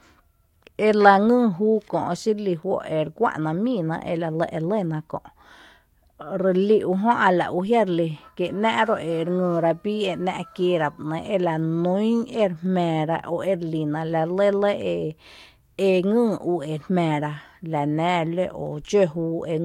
E lⱥ ngyy júu kö’ xí relí juó’ ere guá’na míina ela lɇ e lýna kö’ relí ujö a la ú jia’ re lí kí ‘ná’ ró’ ere ngyyra bíi e ‘ná’ kieera bá ´né’e’ ela nún e re jmⱥⱥ ra o ere lína la lɇ lɇ e ngyyú e re jmⱥⱥ ra la nⱥⱥ ló ú o dxǿ júu e